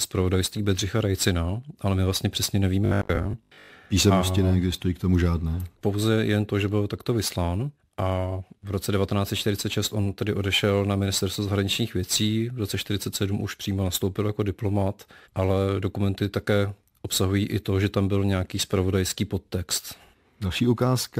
zpravodajství Bedřicha Rajcina, ale my vlastně přesně nevíme, jaké. Písemnosti a neexistují k tomu žádné. Pouze jen to, že byl takto vyslán. A v roce 1946 on tedy odešel na ministerstvo zahraničních věcí, v roce 1947 už přímo nastoupil jako diplomat, ale dokumenty také obsahují i to, že tam byl nějaký spravodajský podtext. Další ukázka,